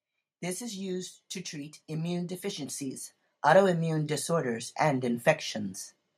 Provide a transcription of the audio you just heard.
This is used to treat immune deficiencies, autoimmune disorders, and infections.